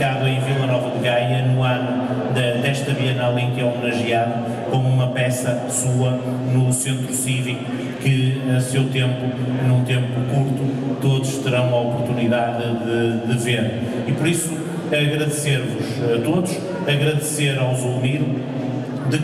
Sabia Bienal em que é homenageado com uma peça sua no Centro Cívico que a seu tempo, num tempo curto, todos terão a oportunidade de, de ver. E por isso agradecer-vos a todos, agradecer ao Zulmiro de